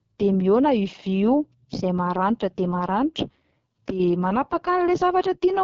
de mihaona io vy io zay maranitra de maranitra, de manapaka an'le zavatra tiana